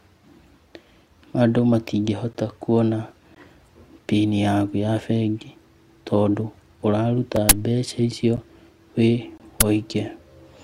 andũ matingĩhota kuona pin yaku ya bengi, tondũ ũraruta mbeca icio wĩ woike.